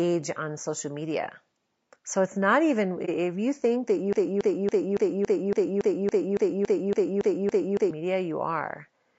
engage on social media. So it's not even, if you think that you media, you are.